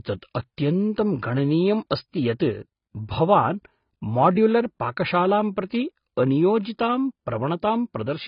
एतत् अत्यन्तं गणनीयम् अस्ति यत् भवान् माड्युलर् पाकशालां प्रति अनियोजितां प्रवणताम्